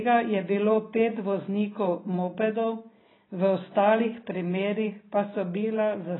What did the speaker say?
je bilo pet voznikov mopedov, v ostalih primerih pa so bila